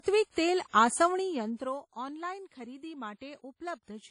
તાત્ત્વિક તેલ આસવણી યંત્રો ઓનલાઇન ખરીદી માટે ઉપલબ્ધ